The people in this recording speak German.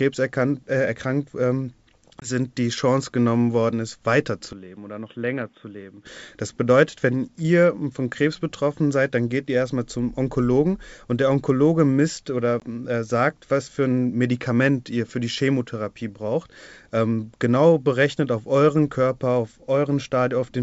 Krebs erkannt, äh, erkrankt ähm, sind die Chance genommen worden ist, weiterzuleben oder noch länger zu leben. Das bedeutet, wenn ihr von Krebs betroffen seid, dann geht ihr erstmal zum Onkologen und der Onkologe misst oder äh, sagt, was für ein Medikament ihr für die Chemotherapie braucht. Ähm, genau berechnet auf euren Körper, auf euren Stadium, auf den